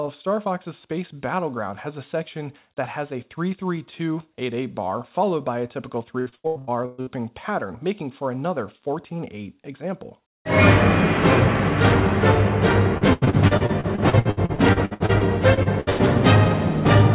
Star Fox's Space Battleground has a section that has a 33288 bar followed by a typical 34 bar looping pattern, making for another 148 example.